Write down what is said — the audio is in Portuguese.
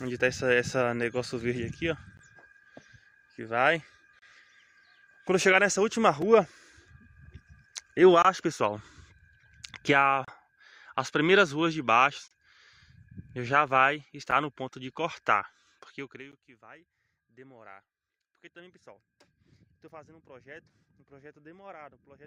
onde tá essa essa negócio verde aqui, ó, que vai. Quando eu chegar nessa última rua, eu acho, pessoal, que a as primeiras ruas de baixo já vai estar no ponto de cortar, porque eu creio que vai demorar. Porque também, pessoal, estou fazendo um projeto, um projeto demorado, um projeto